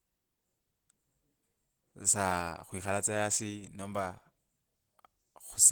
Sa khwikhala tsa yasi nomba